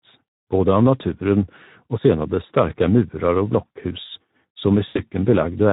både av naturen och senare dess starka murar och blockhus, som är stycken belagda